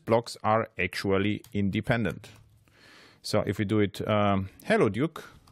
blocks are actually independent. So if we do it, um, hello Duke,